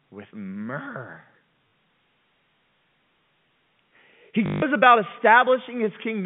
with myrrh. He goes about establishing his kingdom